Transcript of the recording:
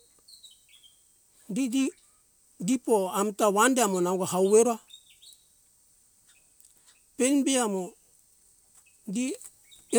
didi dipo amta wandi amo nango hauwera penimbe amo gi